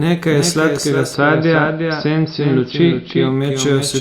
Nekaj iz sladkega sadja, senc in luči, ki jo mečejo